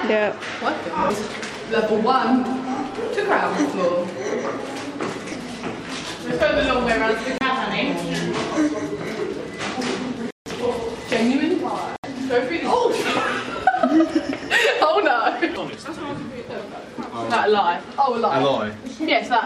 Yeah. What? Level one to ground floor. We're going the long way around to the cat, honey. Genuine vibe. Go through the... Oh! oh no! That lie. Oh, lie. A lie. Yes, that.